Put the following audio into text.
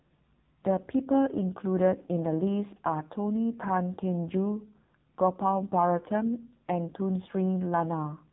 the people included in the list are Tony Tan Keng Joo Gopal Baratham and Tun Sri Lanang